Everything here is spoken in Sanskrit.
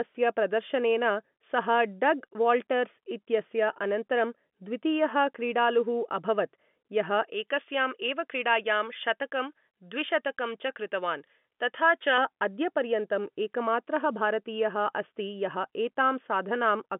तस्य प्रदर्शनेन सः डग् वाल्टर्स् इत्यस्य अनन्तरं द्वितीयः क्रीडालुः अभवत्, यः एकस्यां एव क्रीडायां शतकं द्विशतकं च कृतवान्, तथा च अद्यपर्यन्तं एकमात्रः भारतीयः अस्ति यः एतां साधनाम्